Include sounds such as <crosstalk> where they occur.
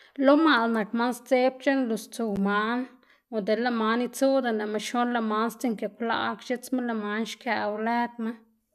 <noise> lo maꞌl nak man sdzebc̲h̲ená lo stsuw man o dela lëꞌ man itsuwda, lëꞌma x̱oꞌn lëꞌ man sdzinnkë kwlaꞌg x̱itsma lëꞌ man xkëwu lëdma. <noise>